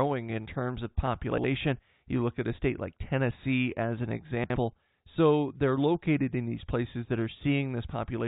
growing in terms of population. You look at a state like Tennessee as an example. So they're located in these places that are seeing this population